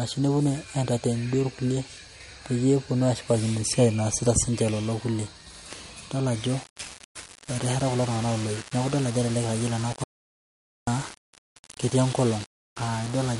arashu aintetain irkuelie peponu ashipakino enasita lolo kulie idol ajo etesheta kulo tunganak oloip neaku kelelek aa iyolo enakop ketii enkolong idol